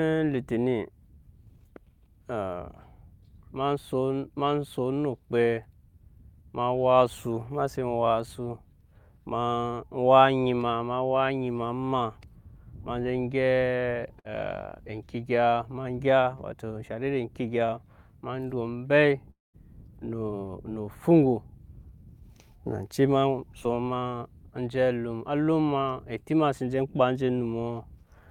olitine ema son ma son no okpe ma wak asu ema sen wak asu ema wak anyi ma wak anyi ma maa ema je gyɛp eŋke egya ma gya wato sha irin eŋke egya ema gya ombei no no fugo nanci ma son en je alum alum ma eti ma seen je kpa enje onumɔ